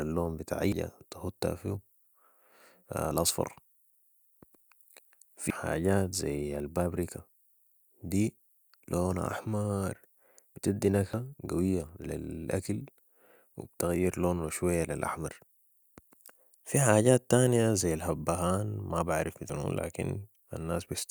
الون بتاع اي حاجة تختها فيو بقولي الاصفر و في حاجات زي البابركا و دي لونا احمآر بتدي نكهة كدة قوية للاكل و بتغير لونو شوية للأحمر، في حاجات تانية زي الهبهان ما بعرف شنو لكن الناس